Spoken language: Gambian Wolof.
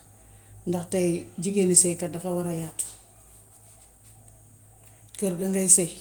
ndax tay jigéeni sëykat dafaa war a yaatu. Kër ga ngay sëy;